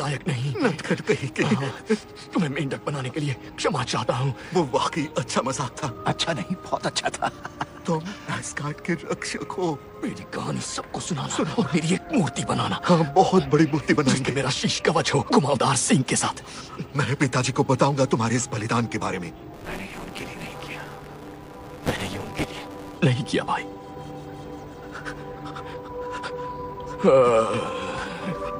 लायक नहीं कर कहीं के हाँ, तुम्हें मेंढक बनाने के लिए क्षमा चाहता हूँ वो वाकई अच्छा मजाक था अच्छा नहीं बहुत अच्छा था तुम राजघाट के रक्षक हो मेरी कहानी सबको सुना सुना और मेरी एक मूर्ति बनाना हाँ बहुत बड़ी मूर्ति बनाएंगे मेरा शीश कवच हो कुमावदार सिंह के साथ मैं पिताजी को बताऊंगा तुम्हारे इस बलिदान के बारे में मैंने ये उनके लिए नहीं किया मैंने ये उनके लिए नहीं किया भाई